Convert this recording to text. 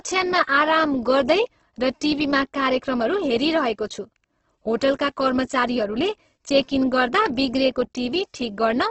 ओछ्यानमा आराम गर्दै र टिभीमा कार्यक्रमहरू हेरिरहेको छु। होटलका कर्मचारीहरूले चेक इन गर्दा बिग्रिएको टिभी ठिक गर्न